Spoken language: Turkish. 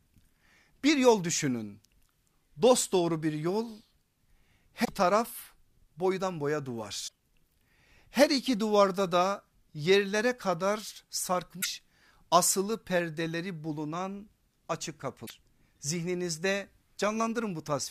Bir yol düşünün dost doğru bir yol her taraf boydan boya duvar. Her iki duvarda da yerlere kadar sarkmış asılı perdeleri bulunan açık kapılar. Zihninizde canlandırın bu tasviri